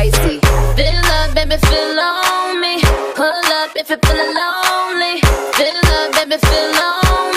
pricey. Fill up, baby, feel on me. Pull up if you're feeling lonely. Fill up, baby, feel